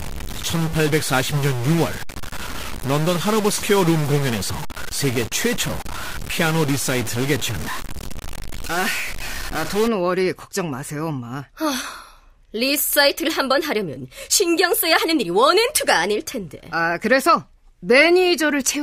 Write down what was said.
1840년 6월 런던 하로버 스퀘어 룸 공연에서 세계 최초로 피아노 리사이틀을 개최한다. 아, 아, 돈 월이 걱정 마세요, 엄마. 아, 리사이틀 한번 하려면 신경 써야 하는 일이 원앤투가 아닐 텐데. 아, 그래서 매니저를